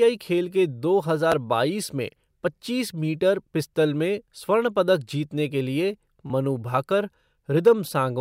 खेल दो हजार बाईस में पच्चीस मीटर पिस्टल में स्वर्ण पदक जीतने के लिए मनु भाकर, रिदम सांगवान